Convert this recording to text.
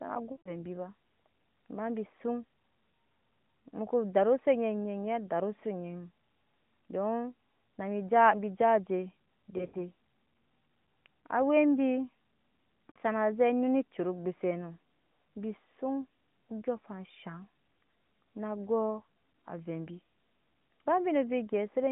sana go ovɛbiba ama bi suŋ mu ko darusi onyi anyi anyi adamusi onyi mu don bija bi ja oje dede awɛbi sana ze nuna ecuruk ogbuse nolbi suŋ endyɔɔŋafan shaŋ na go avɛ bi ba bi o ovɛ gyɛ se de